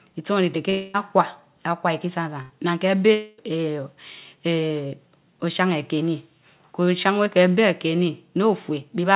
itsan riteh keh akwa, akwa ikii tsan tsan. naan keh beh eeeh. eeeh. ochan ekehnii kochan wehkbeh ekehnii neh ofue